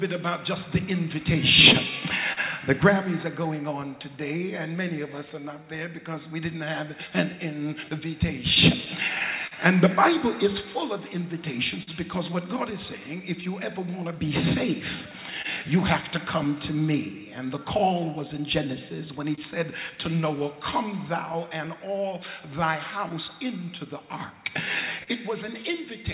bit about just the invitation? The Grammys are going on today, and many of us are not there because we didn't have an invitation. And the Bible is full of invitations because what God is saying, if you ever want to be safe, you have to come to me. And the call was in Genesis when he said to Noah, Come thou and all thy house into the ark. It was an